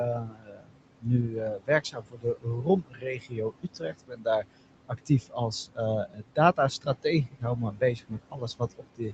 eh, nu eh, werkzaam voor de ROM-regio Utrecht. Ik ben daar actief als uh, eh, data Ik hou me bezig met alles wat op die